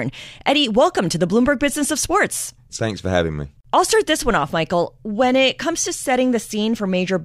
Eddie, welcome to the Bloomberg Business of Sports. Thanks for having me. I'll start this one off, Michael. When it comes to setting the scene for major